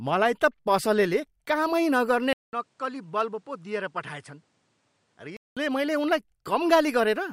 मलाई त पसलेले कामै नगर्ने नक्कली बल्ब पो दिएर पठाएछन्। रिसले मैले उनलाई कम गाली गरेँ र?